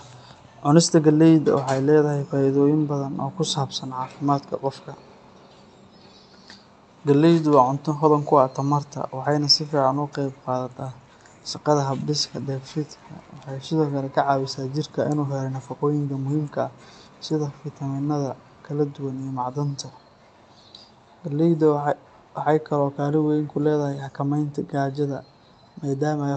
cunista galeyda waxay leedahay faa’iidooyin badan oo ku saabsan caafimaadka qofka. Galeydu waa cunto hodan ku ah tamarta, waxayna si fiican uga qayb qaadataa shaqada habdhiska dheefshiidka. Waxay sidoo kale ka caawisaa jirka inuu helo nafaqooyinka muhiimka ah sida fiitamiinada kala duwan iyo macdanta. Galeyda waxay kaloo kaalin weyn ku leedahay xakamaynta gaajada maadaama ay